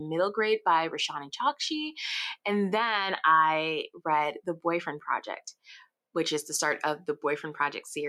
middle grade by Roshani Chokshi. And then I read The Boyfriend Project, which is the start of the Boyfriend Project